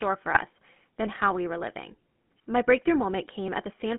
store for us than how we were living. My breakthrough moment came at the San